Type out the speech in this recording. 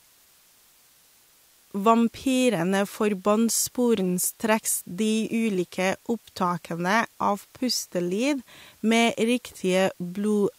Vampyrene forbant sporenstreks de ulike opptakene av pustelyd med riktige